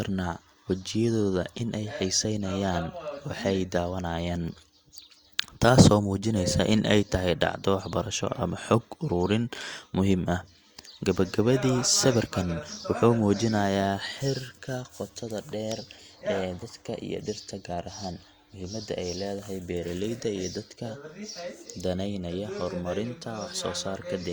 karnaa wejiyadooda in ay xiiseynayaan waxay daawanayaan, taasoo muujinaysa in ay tahay dhacdo waxbarasho ama xog ururin muhiim ah. Gebagabadii, sawirkan wuxuu muujinayaa xiriirka qotoda dheer ee dadka iyo dhirta, gaar ahaan muhiimadda ay leedahay beeraleyda iyo dadka danaynaya horumarinta wax-soosaarka